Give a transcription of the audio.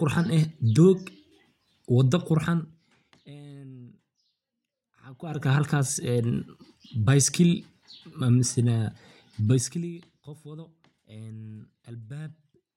qurxan eh, doog, wada qurxan ee waxan ku arka halkaas bayskil misana baiskili qof waado en albab